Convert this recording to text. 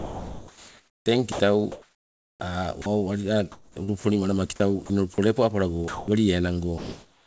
kulamali teng kitau lepo apalago welie enango